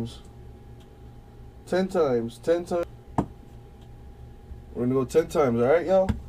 10 times, 10 times, We're going to go 10 times, all right, y'all?